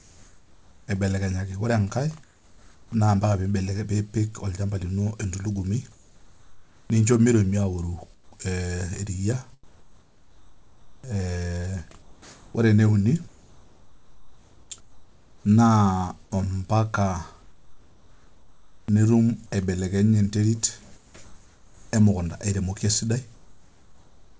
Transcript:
aibelekenyaki. Ore enkai, naa ompaka niipik olchamba lino entulugumi, nincho meiremi auru eriya. Ore ene uni, naa ompaka nitum aibelekeny enterit emukunta airemoki esidai